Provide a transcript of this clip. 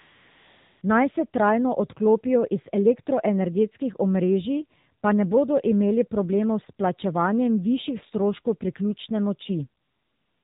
Naj se trajno odklopijo iz elektroenergetskih omrežij, pa ne bodo imeli problemov s plačevanjem višjih stroškov priključne moči.